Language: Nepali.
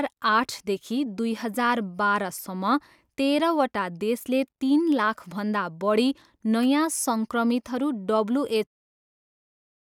आठदेखि दुई हजार बाह्रसम्म तेह्रवटा देशले तिन लाखभन्दा बढी नयाँ सङ्क्रमितहरू डब्ल्युएचओमा दर्ता